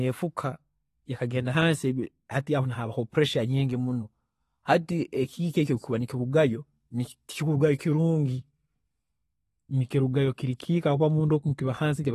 neefuka, ekagenda hansi, hati aho nihabaho pressure nyingi muno, hati ekiika ekikuba nikirugayo, tikikurugayo kilungu, nikirugayo kiri kiika habwokuba munda oku nikiba hansi